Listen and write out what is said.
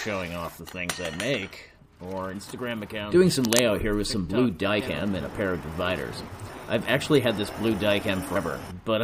showing off the things I make, or an Instagram account. Doing some layout here with some blue Dykem and a pair of dividers. I've actually had this blue Dykem forever, but